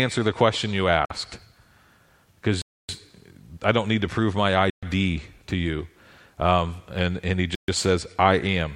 answer the question you asked because I don't need to prove my ID to you. Um, and, and he just says, I am